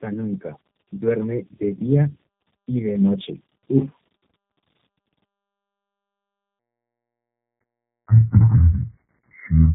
nunca. Duerme de día y de noche. Uf, siempre